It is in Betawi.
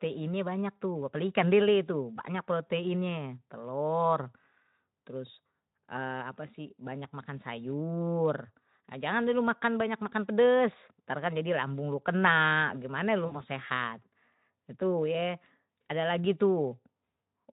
protein ini banyak tuh apa ikan lele tuh banyak proteinnya telur terus apa sih banyak makan sayur jangan di rumah makan banyak makan pedes ntar kan jadi lambung lu kena gimana lu sehat itu ya ada lagi tuh